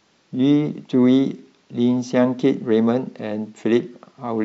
Yu Zhuye Lim Siang Keat Raymond and Philip Hoalim